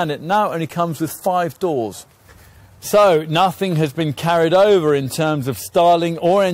And it now only comes with five doors. So, nothing has been carried over in terms of styling or